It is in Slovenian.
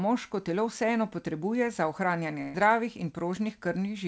moško telo vseeno potrebuje za ohranjanje zdravih in prožnih krvnih